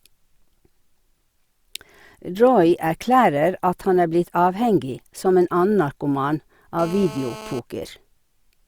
Roy erklærer at han er blitt avhengig, som en annen narkoman, av video-poker.